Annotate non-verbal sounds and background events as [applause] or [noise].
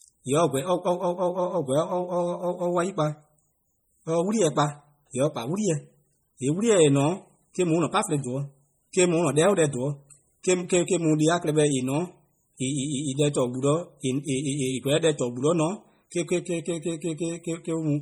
:yee' [hesitation] or :gweh [hesitation] or 'ye wai kpa, or 'ye 'wli-eh kpa, :mor or kpa 'wli-eh, :yee' 'wli-eh :dao' eh-: mu an-a' chlee-eh dhen, eh-: mu an-a' deh 'o deh dhen-', [hesitation] eh-: mu deh-a klehkpeh en :na-a [hesitation] [hesitation] [hesitation] en :korn eh 'ye-a 'de nyor+ deh :torne' gbu 'zorn :ne [hesitation] eh-: an mu 'ble or 'ye 'nynuu: